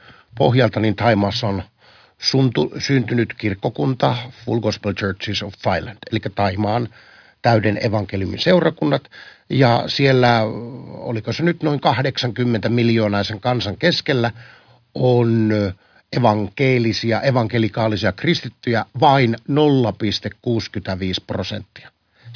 pohjalta, niin Taimaassa on suntu, syntynyt kirkkokunta Full Gospel Churches of Thailand, eli Taimaan – täyden evankeliumin seurakunnat. Ja siellä, oliko se nyt noin 80 miljoonaisen kansan keskellä, on evankelisia, evankelikaalisia kristittyjä vain 0,65 prosenttia.